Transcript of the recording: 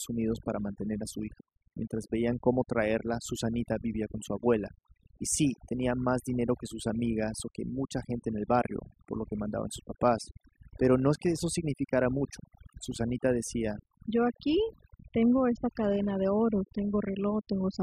Unidos para mantener a su hija. Mientras veían cómo traerla, Susanita vivía con su abuela, y sí, tenía más dinero que sus amigas o que mucha gente en el barrio, por lo que mandaban sus papás, pero no es que eso significara mucho. Susanita decía, Yo aquí tengo esta cadena de oro, tengo reloj, tengo